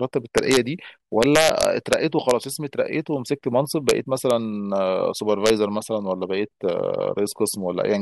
مرتب الترقيه دي ولا اترقيت وخلاص اسمي اترقيت ومسكت منصب بقيت مثلا سوبرفايزر مثلا ولا بقيت آه، رئيس قسم ولا ايا